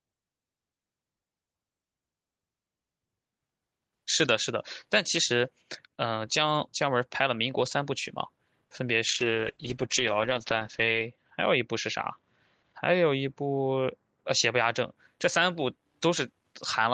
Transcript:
是的，是的，但其实，嗯、姜姜文拍了民国三部曲嘛，分别是一部《之遥》《让子弹飞》，还有一部是啥？还有一部呃《邪不压正》。这三部都是含了